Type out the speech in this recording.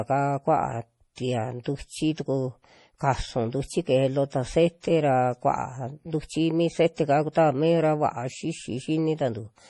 kaa kua'a, tia ntuchi tuku kasu ntuchi keje loo'ta sete ra kua ntuchi, mi sete'ka kuta miira vaa xixi xi'ini tantu,